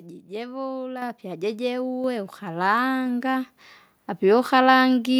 jijivula pyajejeuwe ukalanga, apyu ukalangire